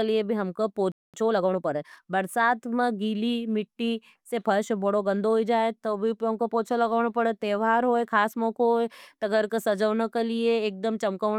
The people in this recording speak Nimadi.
लिए भी हमका पोंछा लगाउने पड़े। बरसात में गीली मिट्टी से फर्श बोड़ो गंदो ही जाये, तो भी हमका पोछो लगवन पड़े। तेवहार होई, खास मोको होई, तो घर का सजवन के लिए, एकदम चमकाउन